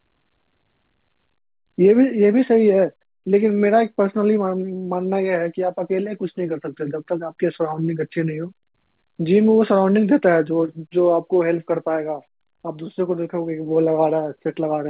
ये भी ये भी सही है लेकिन मेरा एक पर्सनली मानना यह है कि आप अकेले कुछ नहीं कर सकते जब तक आपके सराउंडिंग अच्छे नहीं हो जिम में वो सराउंडिंग रहता है जो जो आपको हेल्प कर पाएगा आप दूसरे को देखोगे कि वो लगा रहा है सेट लगा रहे